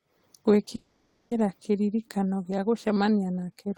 gwĩkĩra kĩririkano gĩa gũcemania nake